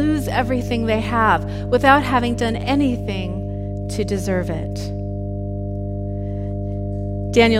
lose everything they have without having done anything to deserve it. Daniel